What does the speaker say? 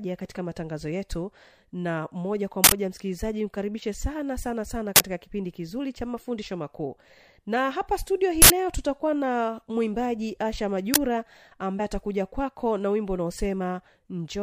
katika matangazo yetu na moja kwa moja msikilizaji mkaribishe sana sana sana katika kipindi kizuri cha mafundisho makuu na hapa studio hii leo tutakuwa na mwimbaji asha majura ambaye atakuja kwako na wimbo unaosema